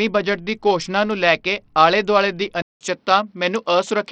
budget ਦੀ ਘੋਸ਼ਣਾ ਨੂੰ ਲੈ ਕੇ ਆਲੇ ਦੁਆਲੇ ਦੀ ਅਨਿਸ਼ਚਿਤਤਾ ਮੈਨੂੰ ਅਸੁਰੱਖਿਅਤ